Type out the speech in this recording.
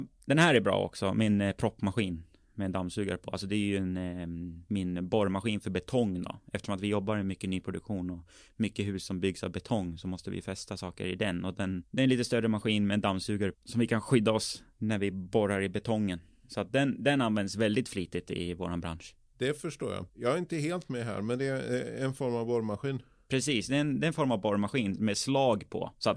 den här är bra också. Min eh, proppmaskin med en dammsugare på. Alltså det är ju en, eh, min borrmaskin för betong då. Eftersom att vi jobbar med mycket nyproduktion och mycket hus som byggs av betong så måste vi fästa saker i den. Och den, det är en lite större maskin med en dammsugare som vi kan skydda oss när vi borrar i betongen. Så att den, den används väldigt flitigt i vår bransch. Det förstår jag. Jag är inte helt med här, men det är en form av borrmaskin. Precis, det är, en, det är en form av borrmaskin med slag på. Så att